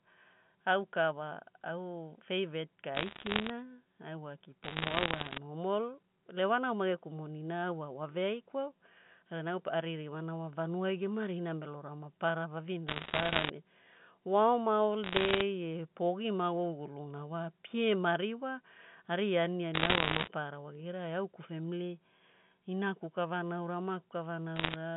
au ka wa au feirat ka aikina. Au wa kipomo au wa nomal, lewana au mageku moni na au wa wave aiku. Kalana au aririwana vanugai gemarina melora mapaara vavinera mapaara ne waaoma ol dei e pogi maguguluna wa pie mari wa. Aria aniani aua mapaara era au geku femili, inaku kavaria aura e amaku kavana aura